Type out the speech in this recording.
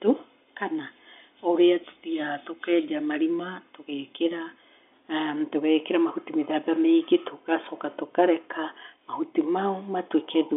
kana ũrĩa tũthiaga tũkenja marima na tũgekĩra mahuti mĩthemba mĩingĩ, na tũkareka mahuti mau matuĩke